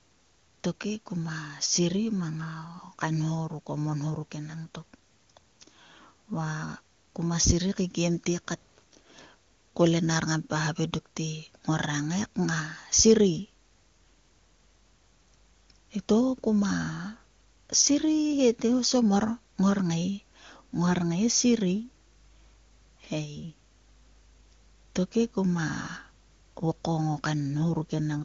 Tokhe koma sirei mo kain nho o monho ruk enangtok. Va kuma sirei keikiemte kat ko lena ngama havaing dokte ngorak ngai ka sirei! To koma sirei! Te o somor! Ngor ngai ngor ngai sirei. Tokhe koma vokong o kain nho ruk enangtok